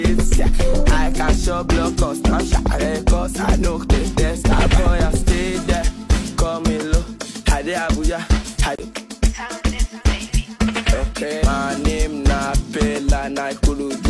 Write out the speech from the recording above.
it, yeah, I can show block or stamp share, cause I know the best. I boy, I stay there, call me low. Hade Abuja, hade. Okay. My name na Peller, na Ikulu,